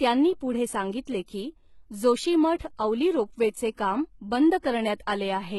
त्यांनी पुढे सांगितले की, जोशीमठ औली रोपवेचे काम बंद करण्यात आले आहे.